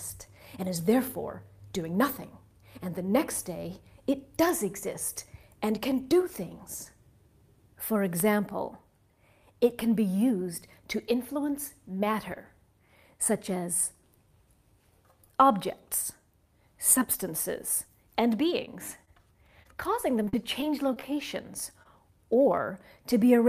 and is therefore doing nothing. And the next day, it does exist, and can do things. For example, it can be used to influence matter, such as objects, substances, and beings causing them to change locations or to be